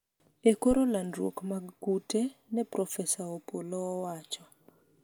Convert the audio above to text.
e koro landruok mag kute, ne Profesa Opolo owacho